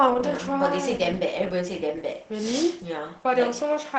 ya but they say damn bad everybody say damn bad ya like